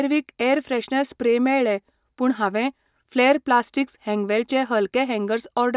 Air Wick air freshener spray मेळ्ळें पूण हांवें फ्लॅर प्लास्टिक्स हँगवेलचे हलके हँगर्स ऑर्डर